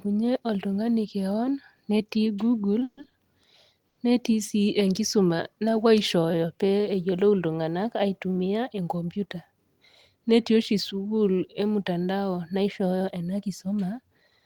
ailepunyie oltung'ani kewon netii google netii sii enkisuma napuo aishooyo pee eyiolou iltung'anak aitumia enkompiuta netii oshi sukuul emtandao naishooyo ena kisuma